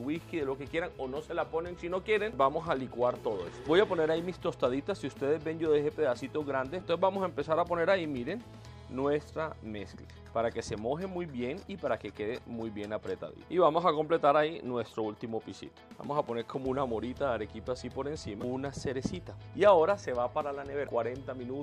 whisky, de lo que quieran o no se la ponen si no quieren, vamos a licuar todo esto. Voy a poner ahí mis tostaditas, si ustedes ven yo dejé pedacitos grandes, entonces vamos a empezar a poner ahí, miren, nuestra mezcla para que se moje muy bien y para que quede muy bien apretadito. Y vamos a completar ahí nuestro último pisito. Vamos a poner como una morita de arequipa así por encima, una cerecita. Y ahora se va para la nevera, 40 minutos,